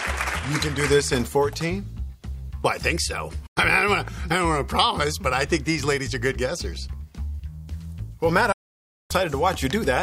you can do this in 14? Well, I think so. I mean, I don't want to promise, but I think these ladies are good guessers. Well, Matt, excited to watch you do that.